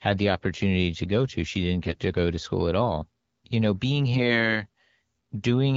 had the opportunity to go to. She didn't get to go to school at all. You know, being here, doing